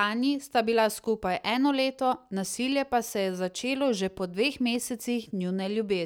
Sanji, sta bila skupaj eno leto, nasilje pa se je začelo že po dveh mesecih njune ljubezni.